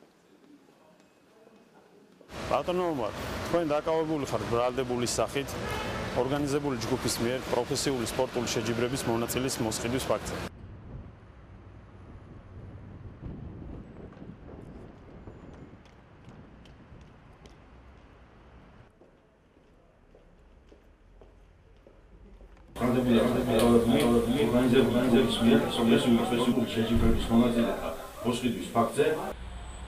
ავტონომოა თქვენ დაკავებული ხართ ბრალდებული სახით ორგანიზებული ჯგუფის მიერ პროფესიული სპორტული შეჯიბრების მონაწილის მოსყიდვის ფაქტზე. გადაგებული ორგანიზებული ჯგუფის მიერ პროფესიული სპორტული შეჯიბრების მონაწილეთა მოსყიდვის ფაქტზე